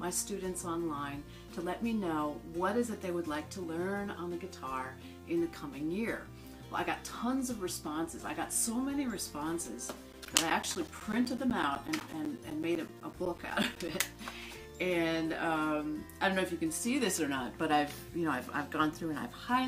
my students online to let me know what is it they would like to learn on the guitar in the coming year. Well, I got tons of responses. I got so many responses that I actually printed them out and, and, and made a, a book out of it and um, I don't know if you can see this or not, but I've you know I've, I've gone through and I've